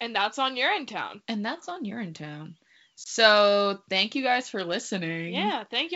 And that's on your town. And that's on Urinetown. So thank you guys for listening. Yeah, thank